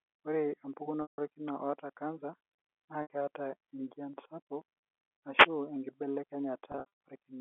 ore pukunoto olkina oata canser na keeta enjian nagol, ashu enkibelekenyata olkina.